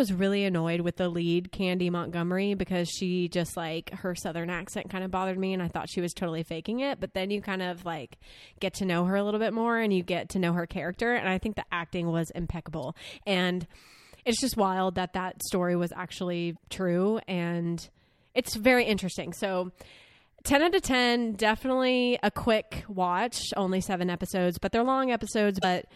was really annoyed with the lead, Candy Montgomery, because she just like her southern accent kind of bothered me and I thought she was totally faking it. But then you kind of like get to know her a little bit more and you get to know her character. And I think the acting was impeccable. And it's just wild that that story was actually true. And it's very interesting. So, 10 out of 10 definitely a quick watch only seven episodes but they're long episodes but